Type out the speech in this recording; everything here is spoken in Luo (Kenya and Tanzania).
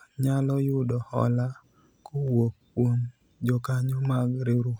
nyalo yudo hola kowuok kuom jokanyo mag riwruok